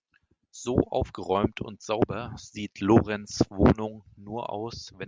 So aufgeräumt und sauber sieht Lorenz Wohnung nur aus, wenn